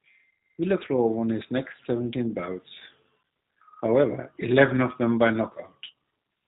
Villaflor won his next seventeen bouts, however, eleven of them by knockout.